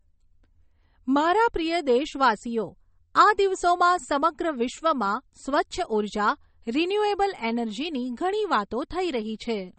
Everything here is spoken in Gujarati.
મારા પ્રિય દેશવાસીઓ, આ દિવસોમાં સમગ્ર વિશ્વમાં સ્વચ્છ ઊર્જા, રિન્યૂએબલ એનર્જીની ઘણી વાતો થઈ રહી છે.